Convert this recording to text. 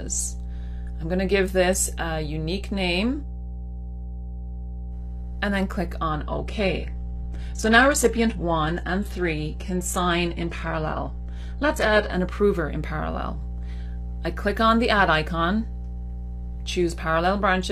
I'm going to give this a unique name and then click on OK. So now recipient one and three can sign in parallel. Let's add an approver in parallel. I click on the add icon, choose parallel